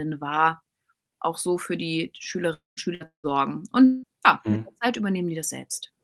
war, auch so für die Schülerinnen Schüler sorgen. Und ja, mit mhm. der Zeit übernehmen die das selbst.